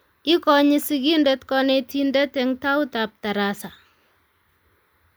Ikonyi sigindet konetindet eng tautab tarasa